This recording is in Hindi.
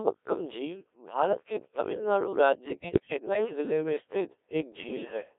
अडंबक्कम झील भारत के तमिलनाडु राज्य के चेन्नई ज़िले में स्थित एक झील है।